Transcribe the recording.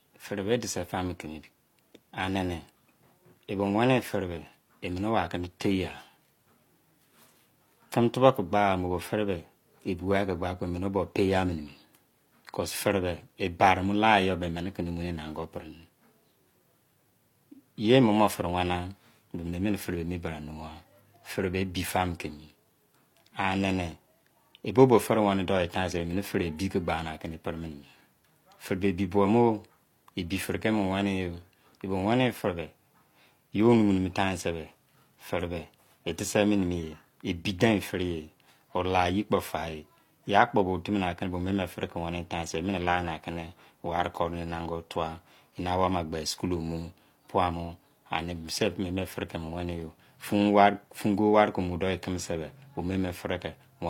ba di sei fa-anene me-mene fene beh, me ne keme ta-ya, ke me tu bu ke gba mo me fere beh bushe ke gba kpo eme ne bu keme pere, because fere beh bari yo mene ke muma mene mi, yeri mumo fere-wene ai mene fere mi bra mumu wa, fere ebi fa men ke emi, a nene ebobo fere wene doh times mene fere bi gba keme pere-mene, ebo wene fere beh yon mi times beh fere beh edi se mene mi ye, ebi denine fere ota-ye kpo fa-eh ye ak po-bo timi mene fere ke we ne times ya ware kuse, eni ango fua eni awon gbe school mu me misi fere ke wene fum-wene thime sei beh,